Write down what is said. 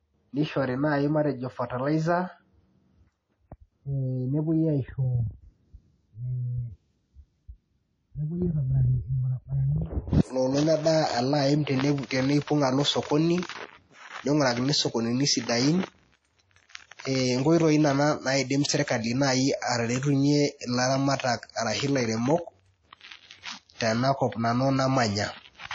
nishori nai matejo fertiliser nepuoi aisho e nepuo aitobiraki rbaribarani oim nai tenepuo osokoni ningurakini sokonini sidain, ngoitoi kuna naidim serkali ataretunye laramatak enakop nanu namanya.